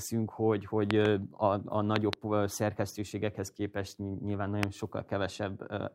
veszünk, hogy, hogy a, a nagyobb szerkesztőségekhez képest nyilván nagyon sokkal kevesebb